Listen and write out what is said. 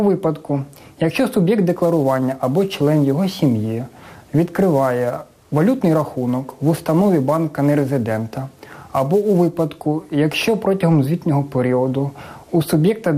випадку, якщо суб'єкт декларування або член його сім'ї відкриває валютний рахунок в установі банка нерезидента або у випадку, якщо протягом звітнього періоду у суб'єкта